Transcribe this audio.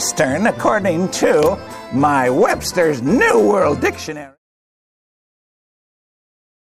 cistern, according to my Webster's New World Dictionary, that was copyrighted in 1943,